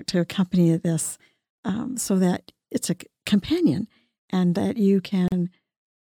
to accompany this um, so that it's a companion and that you can